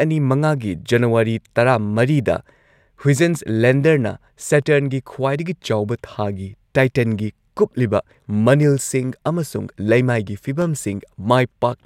ꯑꯅꯤ ꯃꯉꯥꯒꯤ ꯖꯅꯨꯋꯥꯔꯤ ꯇꯔꯥ ꯃꯔꯤꯗ ꯍꯨꯏꯖꯦꯟꯁ ꯂꯦꯟꯗꯔꯅ ꯁꯦꯇꯔꯟꯒꯤ ꯈ꯭꯭ꯋꯥꯏꯗꯒꯤ ꯆꯥꯎꯕ ꯊꯥꯒꯤ ꯇꯥꯏꯇꯟꯒꯤ ꯀꯨꯞꯂꯤꯕ ꯃꯅꯤꯜꯁꯤꯡ ꯑꯃꯁꯨꯡ ꯂꯩꯃꯥꯏꯒꯤ ꯐꯤꯚꯝꯁꯤꯡ ꯃꯥꯏ ꯄꯥꯛꯅ